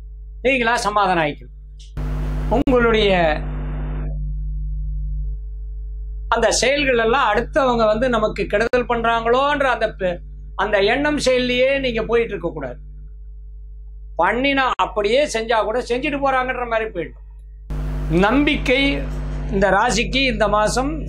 நீங்களாக சமாதானம் ஆகிக்கணும் உங்களுடைய அந்த செயல்கள் எல்லாம் அடுத்தவங்க வந்து நமக்கு கெடுதல் பண்றாங்களோன்ற அந்த அந்த எண்ணம் செயல்லையே நீங்க போயிட்டு இருக்க கூடாது பண்ணினா அப்படியே செஞ்சா கூட செஞ்சுட்டு போறாங்கன்ற மாதிரி போயிடும் நம்பிக்கை இந்த ராசிக்கு இந்த மாசம்